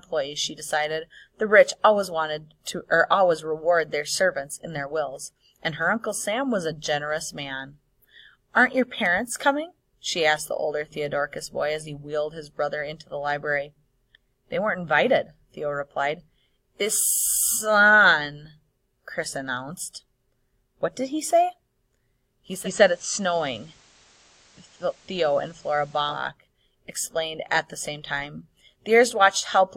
employees, she decided. The rich always wanted to or always reward their servants in their wills, and her Uncle Sam was a generous man. "Aren't your parents coming?" she asked the older Theodorakis boy as he wheeled his brother into the library. They weren't invited, Theo replied. Isan, Chris announced. What did he say? He said it's snowing, Theo and Flora Baumbach explained at the same time. The watched